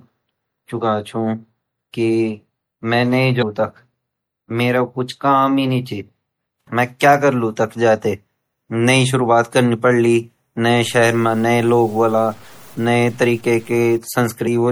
चुक्यो छो की मैं नि जोलु ताख मेरु कुछ काम ही नी ची मै क्या कालू ताख जैते शुरुवात कन पडली नया शहर मा नया लोग वोला नया तरीके संस्कृति